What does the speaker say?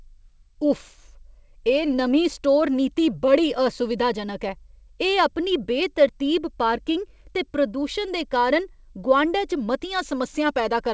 उफ्फ! एह् नमीं स्टोर नीति बड़ी असुविधाजनक ऐ। एह् अपनी बेतरतीब पार्किंग ते प्रदूशन दे कारण गुआंढै च मतियां समस्यां पैदा